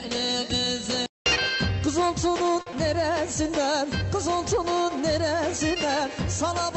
kölemize Kızıltunun neresinden Kızıltunun neresinden Sana